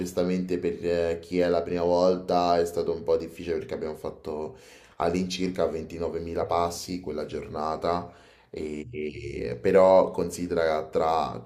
giustamente per eh, chi è la prima volta è stato un po' difficile perché abbiamo fatto all'incirca 29.000 passi quella giornata, e- e- però considera tra